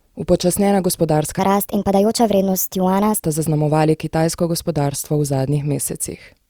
Upočasnjena gospodarska rast in padajoča vrednost juana sta zaznamovali kitajsko gospodarstvo v zadnjih mesecih.